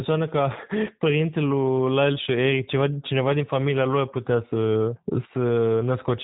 persoană ca părinții lui Lyle și Eric, ceva, cineva din familia lui putea să, să născocească.